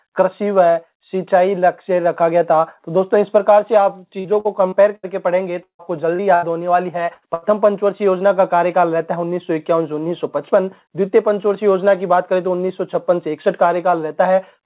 कृषि व सिंचाई लक्ष्य रखा गया था तो दोस्तों इस प्रकार से आप चीजों को कंपेयर करके पढ़ेंगे आपको जल्दी याद होने वाली है प्रथम पंचवर्षीय योजना का कार्यकाल रहता है उन्नीस सौ द्वितीय पंचवर्षीय योजना की बात करें तो उन्नीस से इकसठ कार्यकाल रहता है